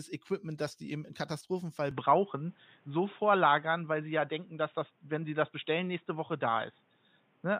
Equipment, das die im Katastrophenfall brauchen, so vorlagern, weil sie ja denken, dass das, wenn sie das bestellen, nächste Woche da ist. Ne?